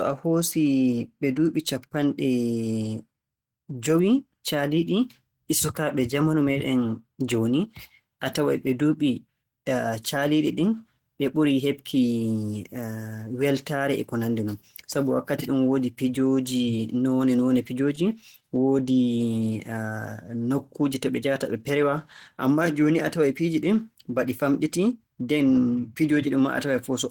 a hoosii ɓe duuɓi cappanɗe jowi caaliiɗi e sukaaɓe jamanu meeɗen jooni, a taway ɓe duuɓi caaliiɗi ɗin, ɓe burii heɓki weltaare e ko nanndi non. Sabu wakkati ɗum woodi pijooji noone-noone pijooji. Wooodi nokkuuje to ɓe njahata ɓe peerwa. Ammaa jooni a taway fiiji ba ɗi famɗitii, nden fiiji ɗin fuu